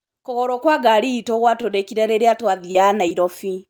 Kũgũrũ kwa ngari ĩĩtũ gwatũrĩkire rĩrĩa twathiaga Nairobi.